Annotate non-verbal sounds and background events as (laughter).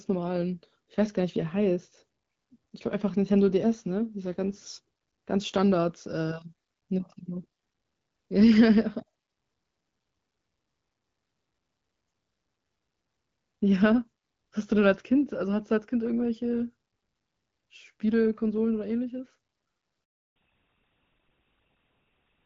normalen, ich weiß gar nicht, wie er heißt. Ich glaube einfach Nintendo DS, ne? Dieser ganz, ganz Standard, äh, Nintendo. (laughs) Ja, ja, ja. Ja. Was hast du denn als Kind? Also hattest du als Kind irgendwelche Spiele, Konsolen oder ähnliches?